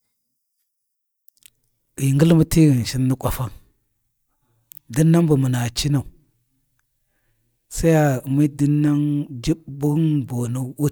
Ghi ngilmuti Ghinshin nu kwafa, dinnan bu muna cinau, Sai gha ghu umi dinnan Juɓɓun boni wit